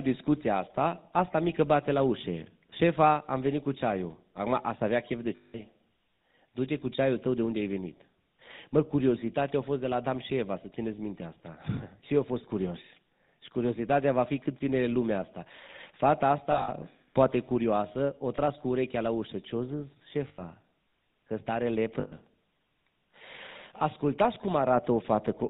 discuția asta, asta mică bate la ușe. Șefa, am venit cu ceaiul. Acum, asta avea chef de ceai? Du-te cu ceaiul tău de unde ai venit. Mă, curiozitatea a fost de la Adam și Eva, să țineți minte asta. și eu au fost curioși. Și curiozitatea va fi cât ține lumea asta. Fata asta, poate curioasă, o tras cu urechea la ușă. Ce-o zis șefa? Că ăsta are lepră. Ascultați cum arată o fată,